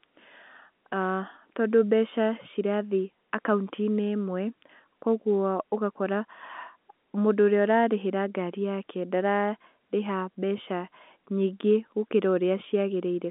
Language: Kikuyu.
tondũ mbeca cirathiĩ akaunti-inĩ ĩmwe, koguo ũgakora mũndũ ũrĩa ũrarĩhĩra ngari yake ndararĩha mbeca nyingĩ gũkĩra urĩa ciagĩrĩire